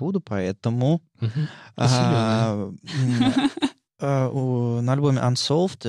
буду, поэтому... А, э, на альбоме Unsolved